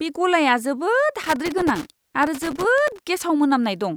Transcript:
बे गलाया जोबोद हाद्रि गोनां आरो जोबोद गेसाव मोनामनाय दं!